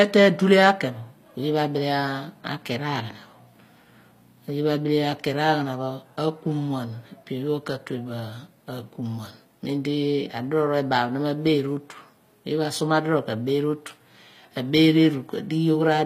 teeny dulia kepho oyepho abile aki raaghana oyepho bile aki raghana aku muen ipe oyepho kaatuebo kum ani mem di adiror phe ebaal bo nama ibeer otu a beer erugh a dighi yok rar